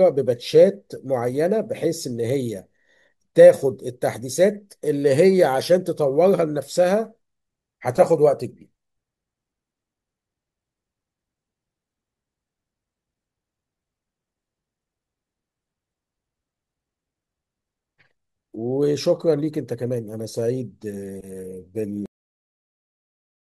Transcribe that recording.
بباتشات معينة بحيث ان هي تاخد التحديثات اللي هي عشان تطورها لنفسها هتاخد وقت كبير وشكرا ليك انت كمان انا سعيد آه، بالحديث